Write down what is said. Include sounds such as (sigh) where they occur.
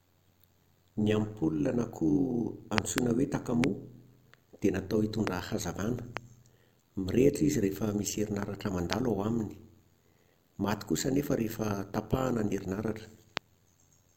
Ny ampola na koa (hesitation) antsoina hoe takamoa dia natao hitondra hazavana. Mirehitra izy rehefa misy herinaratra mandalo ao aminy. Maty kosa anefa rehefa (hesitation) tapahana ny herinaratra.